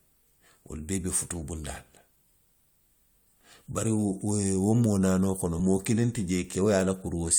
wolu bee be futuu bundaa to le. Wo moo naanoolu kono, moo kiliŋ ti jee. keo ye a la kuruo